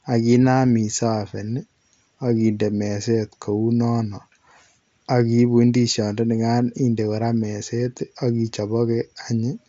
aginaam isafeen ii agindei mezeet kounono akiibuu ndiziat nikaan inde koraa mezeet ii agichabagei aany